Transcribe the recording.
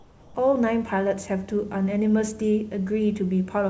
all nine pilots have to unanimously agree to be part